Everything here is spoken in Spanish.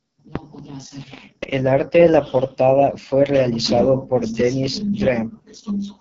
El arte de la portada fue realizado por Dennis Dread.